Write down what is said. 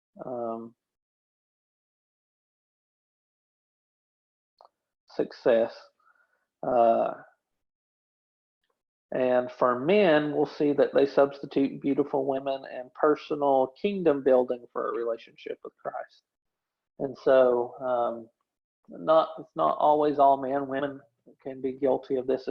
um, success. Uh, and for men, we'll see that they substitute beautiful women and personal kingdom building for a relationship with Christ. And so, um, not it's not always all men. Women can be guilty of this